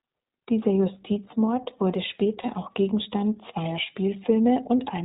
Dieser Justizmord wurde später auch Gegenstand zweier Spielfilme und